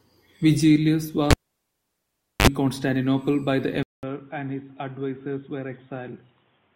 Vigilius was in Constantinople by the emperor and his advisors were exiled.